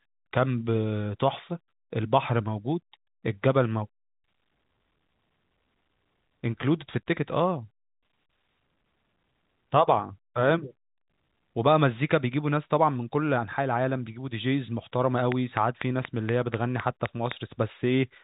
كامب آه، تحفة البحر موجود الجبل موجود انكلودد في التيكت اه طبعا فاهم وبقى مزيكا بيجيبوا ناس طبعا من كل انحاء العالم بيجيبوا دي جيز محترمه قوي ساعات في ناس من اللي هي بتغني حتى في مصر بس ايه